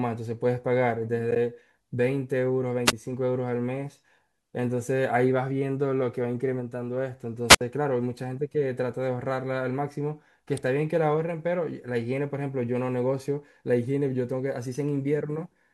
más. Entonces puedes pagar desde 20 euros, 25 euros al mes. Entonces ahí vas viendo lo que va incrementando esto. Entonces, claro, hay mucha gente que trata de ahorrarla al máximo que está bien que la ahorren, pero la higiene, por ejemplo, yo no negocio, la higiene yo tengo que, así sea en invierno,